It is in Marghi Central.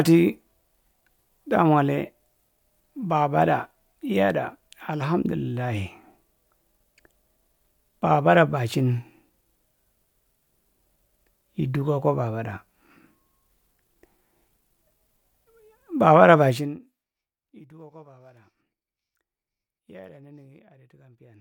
tamole babatda, iyatda, alahamdullai babatda baa- chi iɗugu- kwa babat da iyatda niningi adi taka impiyan